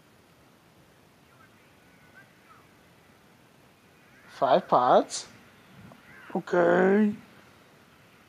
Five pods? Okay.